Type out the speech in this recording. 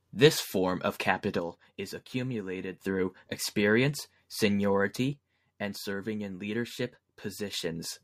This form of capital is accumulated through experience, seniority, and serving in leadership positions.